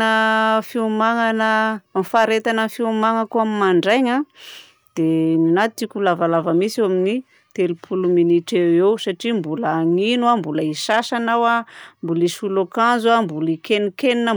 fiomagnana, faharetanan'ny fiomagnako amin'ny mandraigna dia ninahy tiako ho lavalava mihitsy eo amin'ny telopolo minitra eo satria mbola hanino aho, mbola hisasa anao a, mbola hisolo akanjo a, mbola hikenokenona,